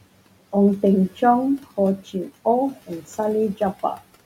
Ong Teng Cheong Hor Chim Or and Salleh Japar